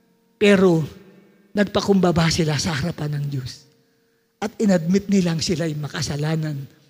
Pero, nagpakumbaba sila sa harapan ng Diyos. At inadmit nilang sila'y makasalanan